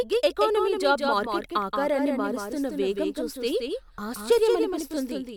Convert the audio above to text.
Gig economy job market ఆకారాన్ని మారుస్తున్న వేగం చూస్తే ఆశ్చర్యమనిపిస్తుంది.